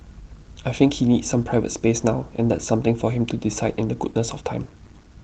I think he needs some private space now and that's something for him to decide in the goodness of time